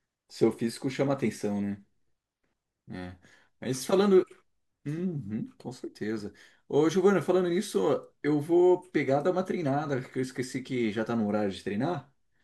Seu físico chama atenção, né? É. Mas falando. Uhum, com certeza. Ô, Giovana, falando nisso, eu vou pegar dar uma treinada, que eu esqueci que já tá no horário de treinar.